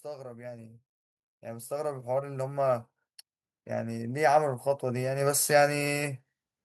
مستغرب يعني يعني مستغرب الحوار اللي هم يعني ليه عملوا الخطوه دي يعني بس يعني